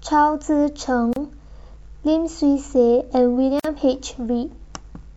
Chao Tzee Cheng Lim Swee Say and William H Read